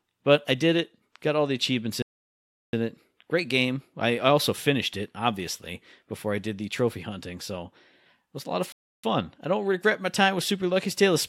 but I did it. Got all the achievements in it. Great game. I, also finished it, obviously, before I did the trophy hunting. So it was a lot of fun. I don't regret my time with Super Lucky's Tale,